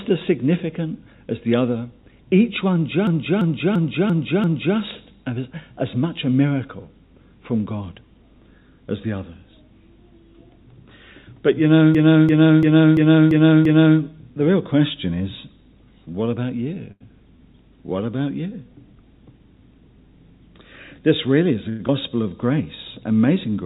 as significant as the other, each one just as, as much a miracle from God as the others. But you know, the real question is what about you? What about you? This really is the gospel of grace, amazing